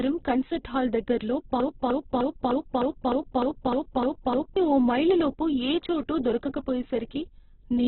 concert hall దగ్గర్లో ఓ mile లోపు ఏ చోటూ దొరకకపోయేసరికి